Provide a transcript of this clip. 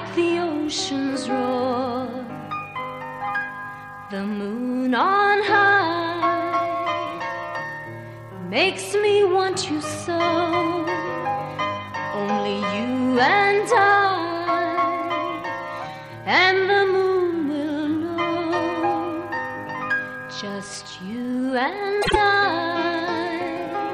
the ocean's roar. The moon on high makes me want you so. Only you and I, and the moon will know. Just you and I,